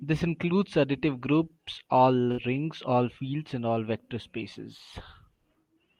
This includes additive groups, all rings, all fields, and all vector spaces.